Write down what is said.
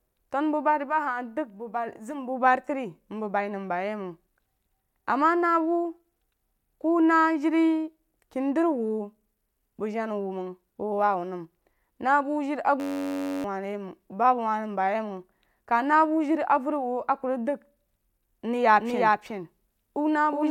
tanuburi ba hah dəng bubari zam bubari tari mbəng baí nəm ba yi məng ama na bu ku na jiri kenidri wu bəng jana wu məng bəng waa wu nəng məng na bu jiri a bəng nəng bayi məng kah na bu jiri avəri wu a ku rig dəng mrig ya pane wuh na bu